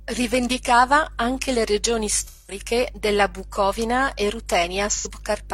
Rivendicava anche le regioni storiche della Bucovina e Rutenia subcarpatica.